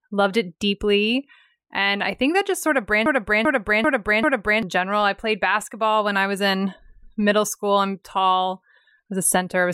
loved it deeply. And I think that just sort of branched in general. I played basketball when I was in middle school. I'm tall. I was a center. I was